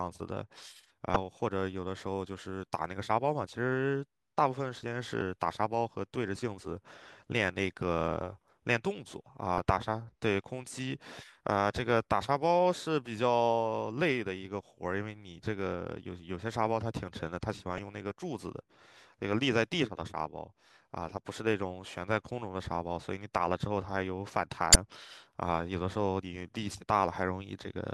子的。啊、后或者有的时候就是打那个沙包嘛，其实大部分时间是打沙包和对着镜子练那个练动作啊、打沙，对，空击，啊、这个打沙包是比较累的一个活儿，因为你这个有有些沙包它挺沉的，它喜欢用那个柱子的那个立在地上的沙包啊、它不是那种悬在空中的沙包，所以你打了之后它还有反弹啊、有的时候你力气大了还容易这个